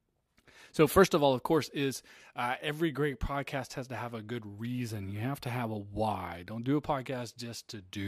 So, first of all, of course, is uh, every great podcast has to have a good reason. You have to have a why. Don't do a podcast just to